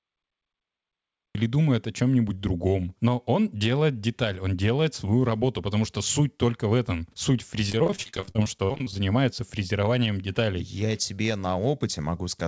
или думает о чем-нибудь другом. Но он делает деталь, он делает свою работу, потому что суть только в этом. Суть фрезеровщика в том, что он занимается фрезерованием деталей. Я тебе на опыте могу